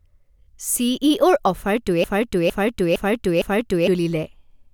চি.ই.অ'.ৰ অফাৰটোৱে তুলিলে।